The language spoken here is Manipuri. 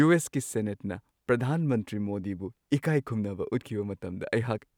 ꯌꯨ.ꯑꯦꯁ.ꯀꯤ ꯁꯦꯅꯦꯠꯅ ꯄ꯭ꯔꯙꯥꯟ ꯃꯟꯇ꯭ꯔꯤ ꯃꯣꯗꯤꯕꯨ ꯏꯀꯥꯏꯈꯨꯝꯅꯕ ꯎꯠꯈꯤꯕ ꯃꯇꯝꯗ ꯑꯩꯍꯥꯛ